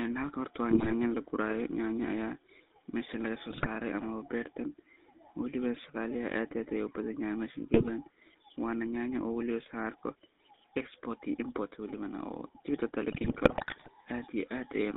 Halkan horta wa nyanya lagurahayo, nyanya Aya meshan laga sibsaray mah beerta waliba shqaalaha aad iyo aad Aya u bathanyahin mesha joogan Wana nyanya waliba saaran Export iyo import kudiman deweet xata lageeyni karoh aad iyo aad Aya